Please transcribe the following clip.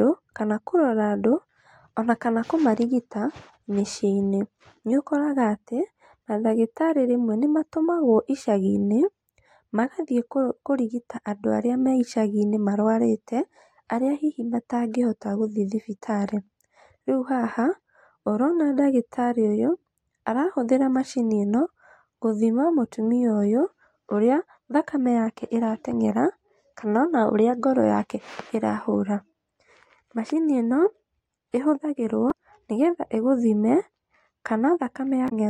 kana kũrora andũ ona kana kũmarigita mĩciĩ-inĩ. Nĩ ũkoraga atĩ mandagĩtarĩ rĩmwe nĩ matũmagwo icagi-inĩ, magathiĩ kũrigita andũ arĩa me icagi-inĩ marwarĩte arĩa hihi matangĩhota gũthiĩ thibitarĩ. Rĩu haha ũrona ndagĩtarĩ ũyũ arahũthĩra macini ĩno, gũthima mũtumia ũyũ ũrĩa thakame yake ĩrateng'era, kana ona ũrĩa ngoro yake ĩrahũra. Macini ĩno ĩhũthagĩrwo nĩgetha ĩgũthime kana thakame yaku ĩrateng'era